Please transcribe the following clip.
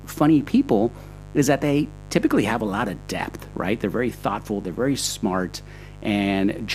funny people is that they typically have a lot of depth, right? They're very thoughtful, they're very smart, and